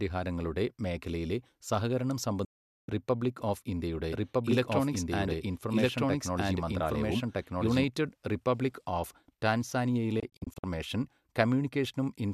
പരിഹാരങ്ങളുടെ മേഖലയിലെ സഹകരണം സംബന്ധിച്ച റിപ്പബ്ലിക് ഓഫ് ഇന്ത്യയുടെ ഇലക്ട്രോണിക്സ് ആൻഡ് ഇൻഫർമേഷൻ ടെക്നോളജി മന്ത്രാലയവും യുണൈറ്റഡ് റിപ്പബ്ലിക് ഓഫ് ടാൻസാനിയയിലെ ഇൻഫർമേഷൻ, കമ്മ്യൂണിക്കേഷനും